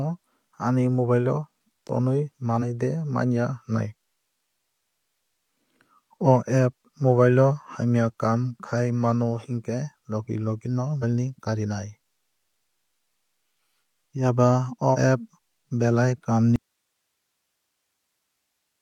no ani mobile o tonwui manai de manya hnwui. O app mobile o hamya kaam khai mano hinkhe logi logi no mobile ni karinai. Phiaba o app belai kaam ni